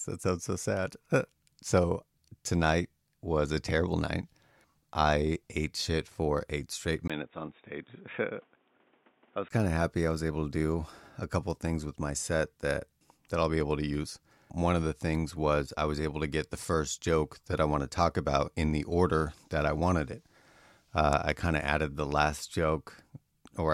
that sounds so sad. so, tonight was a terrible night. I ate shit for eight straight minutes on stage. I was kind of happy I was able to do a couple things with my set that, that I'll be able to use. One of the things was I was able to get the first joke that I want to talk about in the order that I wanted it. Uh, I kind of added the last joke or